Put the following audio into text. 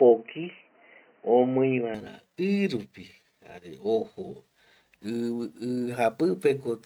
ipoki omii vaera irupi jare ojo i japipe koti